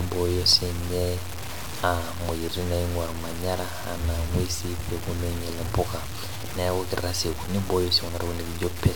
kibooyo siinye imoyiaritin nainkua olmanyara anaa nkuesi meponu ainyial imbuka neeku kitaseku nibooyo sii entoki nijo pest